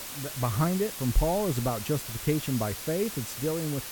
behind it from Paul is about justification by faith. It's dealing with